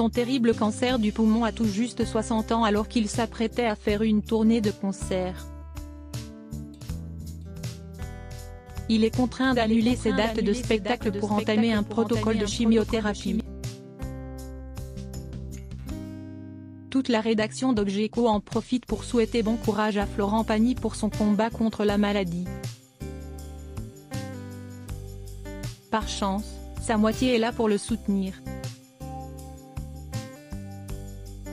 terrible cancer du poumon à tout juste 60 ans alors qu'il s'apprêtait à faire une tournée de concert. il est contraint d'annuler ses dates de spectacle pour entamer un protocole de chimiothérapie. Toute la rédaction d'Objeco en profite pour souhaiter bon courage à Florent Pagny pour son combat contre la maladie. Par chance, sa moitié est là pour le soutenir.